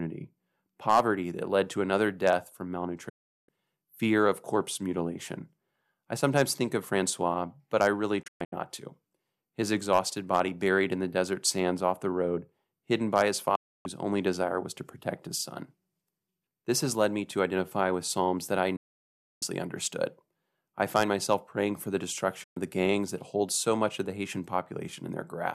Poverty that led to another death from malnutrition. Fear of corpse mutilation. I sometimes think of Francois, but I really try not to. His exhausted body buried in the desert sands off the road, hidden by his father whose only desire was to protect his son. This has led me to identify with Psalms that I previously understood. I find myself praying for the destruction of the gangs that hold so much of the Haitian population in their grasp.